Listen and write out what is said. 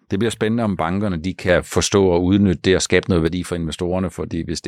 Det bliver spændende, om bankerne de kan forstå og udnytte det og skabe noget værdi for investorerne, fordi hvis det